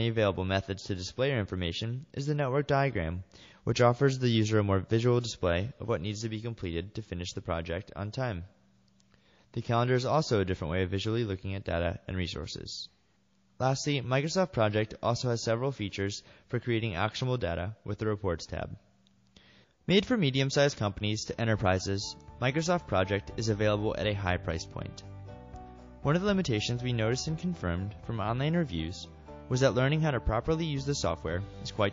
available methods to display your information is the network diagram, which offers the user a more visual display of what needs to be completed to finish the project on time. The calendar is also a different way of visually looking at data and resources. Lastly, Microsoft Project also has several features for creating actionable data with the Reports tab. Made for medium sized companies to enterprises, Microsoft Project is available at a high price point. One of the limitations we noticed and confirmed from online reviews was that learning how to properly use the software is quite